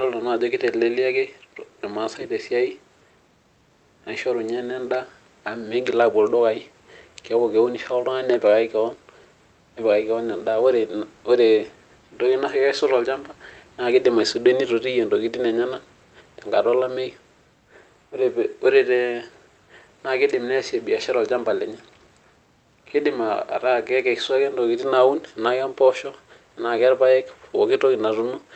nanu ajo kiteleliaki irmaasae te siai. aishoru ninye ena edaa amu miigil aapuo ildukai amu keeku keunisho oltungani nepikaki keon edaa. ore entoki nakesu tolchampa naa kidim aisudoi neitotiyie ntokitin enyenak. tenkata olameyu. naa kidim neesie biashara olchampa lenye. kidim ataa kekesu ake ntokitin naun tenaa kempoosho, tenaa kerpaek, pooki toki natuuno.